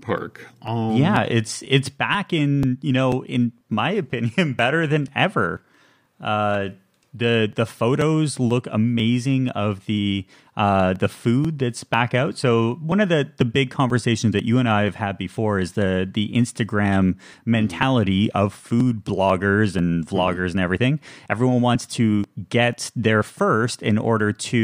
park. Um, yeah, it's it's back in you know in my opinion better than ever. Uh, the the photos look amazing of the uh, the food that's back out. So one of the the big conversations that you and I have had before is the the Instagram mentality of food bloggers and mm-hmm. vloggers and everything. Everyone wants to get there first in order to